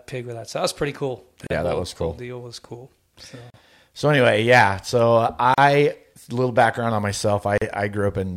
pig with that. So that was pretty cool. That yeah, that was cool. Deal was cool. So. so anyway, yeah. So I a little background on myself. I I grew up in